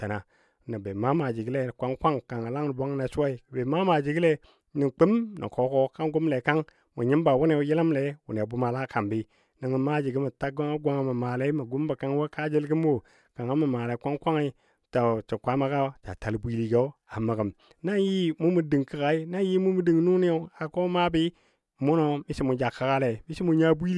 shena, be maa maajigɔle kwang kwang kanga langən bwangən suwa, be maa maajigɔle nən kuum nən kɔkɔ kan gʊmle kang mʊn nyimbɔ wʊnɨ mʊ yəlamle wʊnɨ a bʊm ala kabi nəngɔ maajigɔ mə ta gwanga gwanga mə maale gumbɔ kang wo kaajəl gəm wo kanga mə maale kwang kwangi sə kwaama ga tal bwili ga mə gəm. Nan yɨ mʊ mɔ dəng kəggai na yɨ mʊ dəng nʊnɨyo a kɔ kɔ maabɨ mʊnɔ misɔ mu ja kəggale misɔ mʊ nya bwili